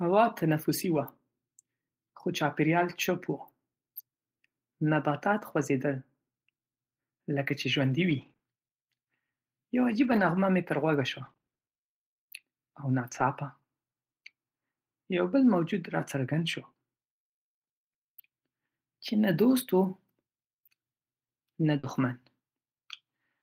هوا تنفسي وه، خو چاپېریال چوپ و. نباتات خوځېدل، لکه چې ژوندی وي. یوه عجیبه نغمه تر می غوږه شوه، او ناڅاپه، یو بل موجود راڅرګند شو — چې نه دوست و، نه دښمن...